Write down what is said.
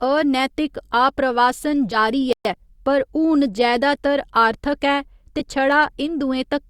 अनैतिक आप्रवासन जारी ऐ पर हून जैदातर आर्थक ऐ छड़ा हिंदुएं